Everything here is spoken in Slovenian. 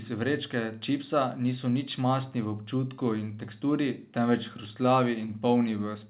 vrečke čipsa, niso nič mastni v občutku in teksturi, temveč hrustljavi in polni v